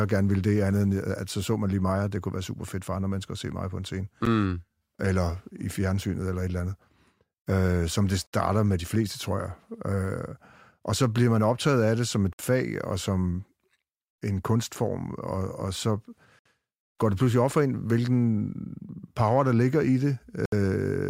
jeg gerne ville det, andet end at så så man lige mig, og det kunne være super fedt for andre mennesker at se mig på en scene. Mm. Eller i fjernsynet, eller et eller andet. Øh, som det starter med de fleste, tror jeg. Øh, og så bliver man optaget af det som et fag, og som en kunstform, og, og så går det pludselig op for en, hvilken power, der ligger i det, øh,